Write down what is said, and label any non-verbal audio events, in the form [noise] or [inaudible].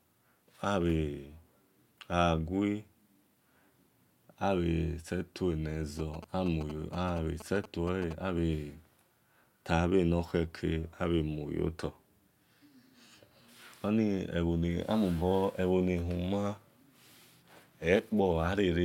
kike kike nor ghi sumu bho tel enagbona nimu ghiyona oghimhe bo diahe [hesitation] oghs koto dun daniani wil gha kio omhan ekekekekekeke namie we gha omhan ya deba ene bhoni ne ria ni enebhoni neka ruwa ghoni yadebalon ebe mhan gba oleshie wel